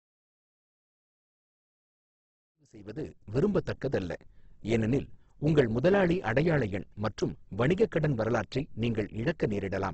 முற்றிலும் ஒரு புதிய எல்எல்சி நிறுவனமாகப் பதிவுசெய்வது விரும்பத்தக்கதல்ல, ஏனெனில் உங்கள் முதலாளி அடையாள எண் மற்றும் வணிகக் கடன் வரலாற்றை நீங்கள் இழக்க நேரிடலாம்.